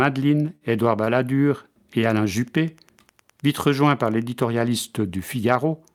Madeline, Édouard Balladur, et Alain Juppé, vite rejoint par l'éditorialiste du Figaro,